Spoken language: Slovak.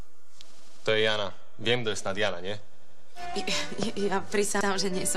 To je Jana. Viem, kto je snad Jana, nie? Ja, ja že nie som